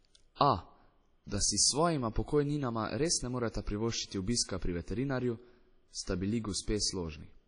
A, da si s svojima pokojninama res ne moreta privoščiti obiska pri veterinarju, sta bili gospe složni.